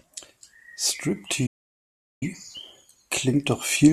Striptease klingt doch viel